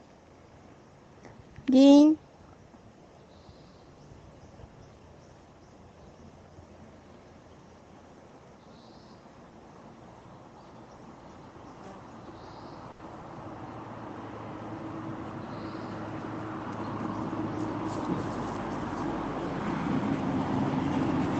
銀